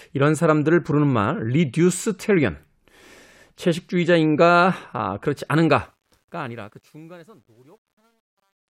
이런 사람들을 부르는 말, 리듀스테리언. 채식주의자인가, 아, 그렇지 않은가가 아니라 그 중간에서 노력하는 사람이라는